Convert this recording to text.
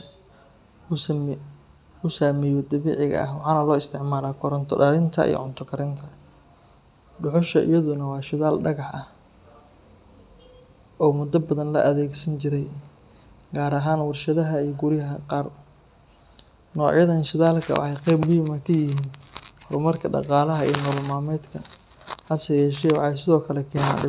sameeyo dabiiciga ah waxaana loo isticmaalaa koronto dhalinta iyo cunto karinta. Dhuxusha iyaduna waa shidaal dhagax ah oo muddo badan la adeegsan jiray, gaar ahaan warshadaha iyo guriyaha qaar. Noocyadan shidaalka waxay qayb muhiim ah ka yihiin horumarka dhaqaalaha iyo nolol maalmeedka, hase yeeshee waxay sidoo kale keenaan